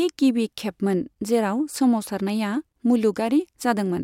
गिबि खेबमोन जेराव सोमावसारनाया मुलुगआरि जादोंमोन।